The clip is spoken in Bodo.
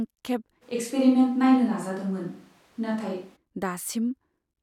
एक्सपेरिमेन्ट नायनो नाजादोंमोन, नाथाय दासिम